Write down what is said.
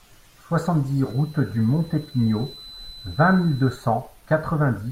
soixante-dix route du Monte Pigno, vingt mille deux cent quatre-vingt-dix